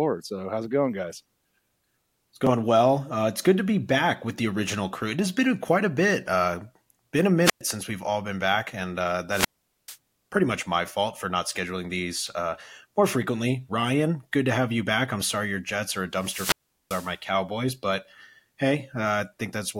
forward. So, how's it going, guys? It's going well. Uh, it's good to be back with the original crew. It has been quite a bit, uh, been a minute since we've all been back, and uh, pretty much my fault for not scheduling these. Uh, more frequently. Ryan, good to have you back. I'm sorry your Jets are a Cowboys, but hey, uh, I think that's what